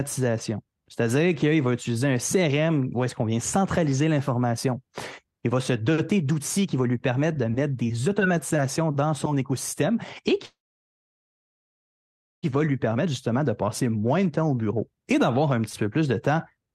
l'automatisation. C'est-à-dire qu'il va utiliser un CRM où est-ce qu'on vient centraliser l'information. Il va se doter d'outils qui vont lui permettre de mettre des automatisations dans son écosystème et qui va lui permettre justement de passer moins de temps au bureau et d'avoir un petit peu plus de temps